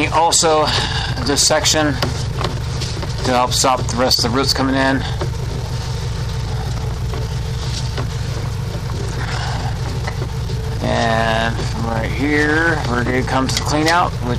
also this section to help stop the rest of the roots coming in. And from right here, we're going to come to the clean out, which